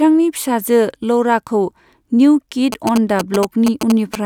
बिथांनि फिसाजो लौराखौ निउ किड अन दा ब्लकनि उननिफ्राय